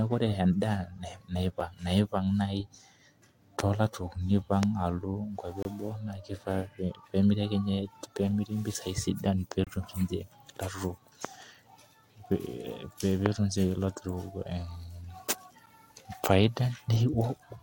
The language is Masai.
Neeku ore edaa naipang too laturok alotu boo naa kifaa pee emiri mpisai sidan, pee etum ilaturo faida.